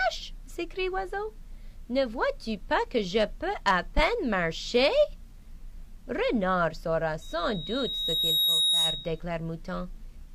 cache s'écrie Oiseau. Ne vois-tu pas que je peux à peine marcher Renard saura sans doute ce qu'il faut faire, déclare Mouton.